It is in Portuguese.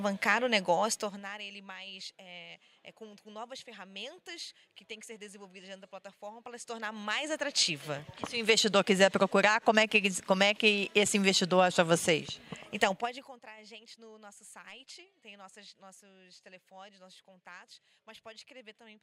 alavancar o negócio, tornar ele mais é, é, com, com, novas ferramentas que têm que ser desenvolvidas dentro da plataforma para ela se tornar mais atrativa. E se o investidor quiser procurar, como é que, como é que esse investidor acha vocês? Então, pode encontrar a gente no nosso site, tem nossas, nossos telefones, nossos contatos, mas pode escrever também